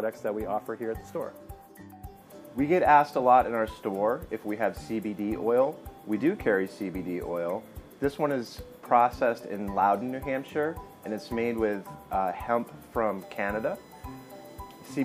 that we offer here at the store. We get asked a lot in our store if we have CBD oil. We do carry CBD oil. This one is processed in Loudon, New Hampshire, and it's made with uh, hemp from Canada.